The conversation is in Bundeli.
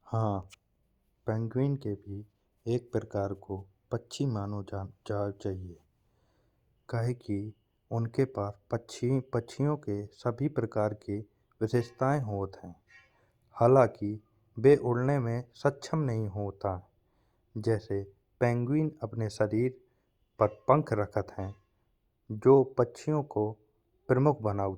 हाँ पेंगुइन के भी एक प्रकार को पक्षी मानो चाहिए। कहे कि उनके पक्षियों के सभी प्रकार की विशेषताय होत हैं हाला वे उड़ने में सक्षम नहीं होत आए। जैसे पेंगुइन अपने शरीर पर पंख रखत हैं। जो पक्षियों के प्रमुख बनावट